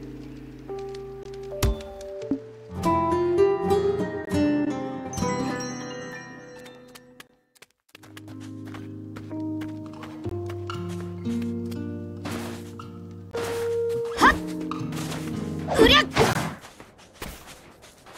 うりゃ